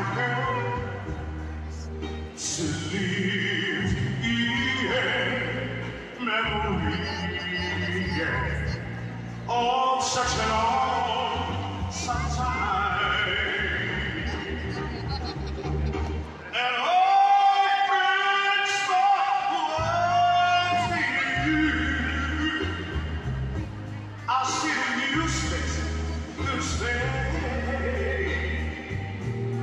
Sleep in memory of such an old